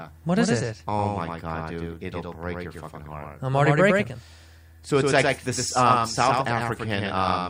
What is it? Oh my god, dude! It'll break your fucking heart. I'm already breaking. So it's like this um, South African. Um,